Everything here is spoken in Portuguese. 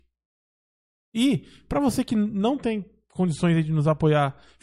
E para você que não tem condições de nos apoiar